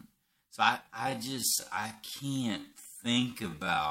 So I, I just I can't think about